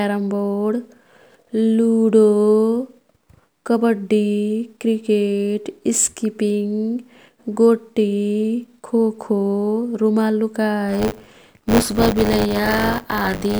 Carrom board, ludo, kabaddi, cricket, skipping, गोट्टी, खोखो, रुमाल लुकाई, मुस्बा बिलैया, आदि।